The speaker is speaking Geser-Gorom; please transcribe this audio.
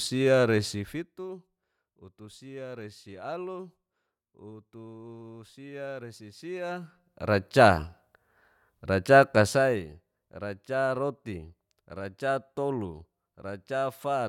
utusiaresifitu, utusiaresialu, utusiaresisia, raca, racakasai, racaroti, racatolu, racafat,